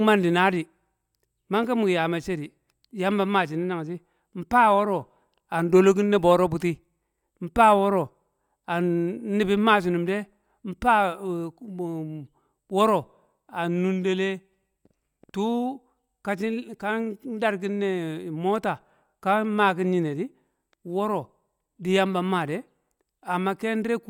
mandi naa di, mange wmi ya mecce di, yamba nmaa shine nan shi nfaa woro an dolo kim ne boro buti, nfaa woro an- nnibi nmaa shinum de, nfaa woro an nundel ē tuu ka shin kan dad kin ne mota kan makin nyine di, woro di yamba nma de to, amma ken dire